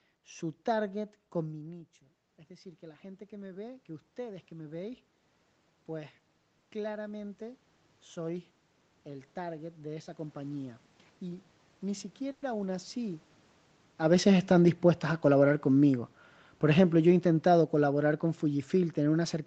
su target con mi nicho. Es decir, que la gente que me ve, que ustedes que me veis, pues claramente sois el target de esa compañía. Y ni siquiera aún así a veces están dispuestas a colaborar conmigo. Por ejemplo, yo he intentado colaborar con Fujifilm, tener un acercamiento,